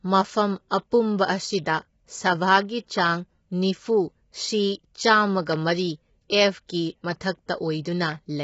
ꯃꯐꯝ ꯑꯄꯨꯝꯕ ꯑꯁꯤꯗ ꯁꯥꯚꯥꯒꯤ ꯆꯥꯡ ꯅꯤꯐꯨ ꯁꯤ ꯆꯥꯝꯃꯒ ꯃꯔꯤ ꯑꯦꯐꯀꯤ ꯃꯊꯛꯇ ꯑꯣꯏꯗꯨꯅ